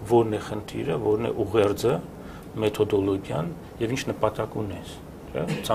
որն է խնդիրը, որն է ուղերձը, մեթոդոլոգիան եւ ինչ նպատակ ունես, չէ՞։